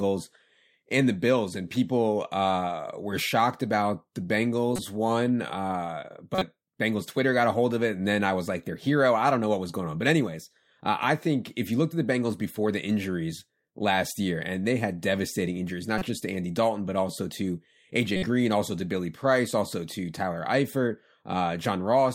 and the Bills. And people uh, were shocked about the Bengals one, uh, but Bengals Twitter got a hold of it. And then I was like their hero. I don't know what was going on. But, anyways, uh, I think if you looked at the Bengals before the injuries last year, and they had devastating injuries, not just to Andy Dalton, but also to AJ Green, also to Billy Price, also to Tyler Eifert, uh, John Ross